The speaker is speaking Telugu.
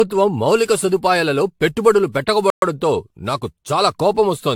ప్రభుత్వం మౌలిక సదుపాయాలలో పెట్టుబడులు పెట్టకపోవడంతో నాకు చాలా కోపమొస్తోంది.